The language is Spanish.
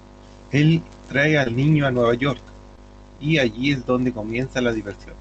Él trae al niño a Nueva York, y allí es donde comienza la diversión.